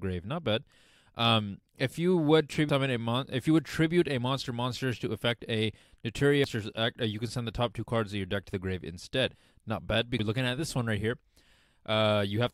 grave. Not bad. Um, if you would tribute summon a mon- if you would tribute a monster monsters to effect a Naturia monsters act, uh, you can send the top two cards of your deck to the grave instead. Not bad because we're looking at this one right here. Uh, you have